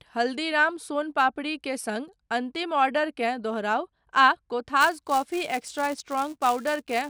हल्दीराम्स सोन पापड़ी के सङ्ग अन्तिम ऑर्डरकेँ दोहराउ आ Kothas coffee extra strong powder केँ